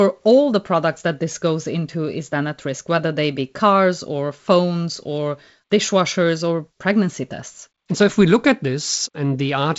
for all the products that this goes into is then at risk, whether they be cars or phones or dishwashers or pregnancy tests. And so, if we look at this, and the